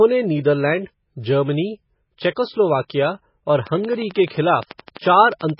उन्होंने Netherland, Germany, Czechoslovakia और Hungary के खिलाफ़ चार